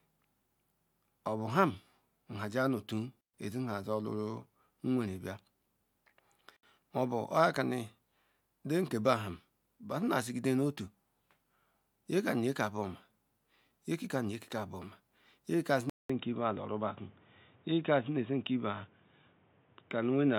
obu ham tha jiye nzia aya ho otu laury nwere be oka hi ndelkaba bezi na zigide no ofer nyzkan nu nyaleem bu oma nyzkues na ngakube broma nyelles zinu ze Ke ibair lora balawa nyckelka zareze kelbal Kamu